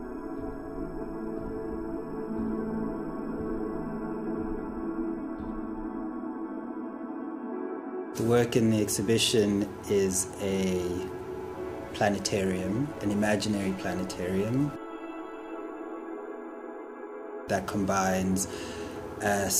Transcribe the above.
The work in the exhibition is a planetarium, an imaginary planetarium that combines uh,